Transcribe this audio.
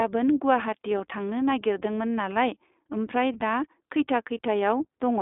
गाबोन गुवाहाटीआव थांनो नागिरदोंमोन नालाय, ओमफ्राय दा खैथा, खैथायाव